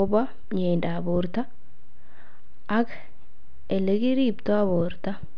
agobo mieindab borto ak ole kiripto borto.